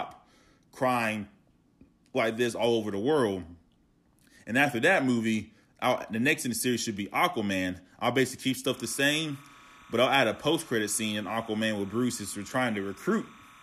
crime like this all over the world. And after that movie, I'll, the next in the series should be Aquaman. I'll basically keep stuff the same, but I'll add a post-credit scene in Aquaman with Bruce is trying to recruit